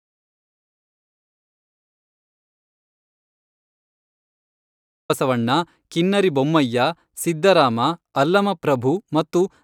ನೀಡಿದ್ದು, ಚೆನ್ನಬಸವಣ್ಣ, ಕಿನ್ನರಿ ಬೊಮ್ಮಯ್ಯ, ಸಿದ್ದರಾಮ, ಅಲ್ಲಮಪ್ರಭು ಮತ್ತು